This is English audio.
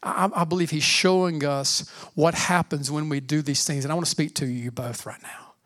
I, I believe he's showing us what happens when we do these things. And I want to speak to you both right now.